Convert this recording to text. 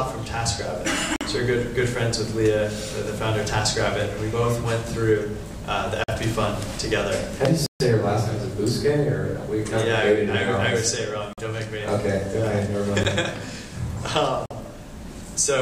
from TaskRabbit. So we're good, good friends with Leah, the, the founder of TaskRabbit, and we both went through uh, the fbFund together. How do you say your last name? Is it Busque? or we kind yeah, of I, I, I, would say it wrong. Don't make me. Okay. Okay. Never mind. um,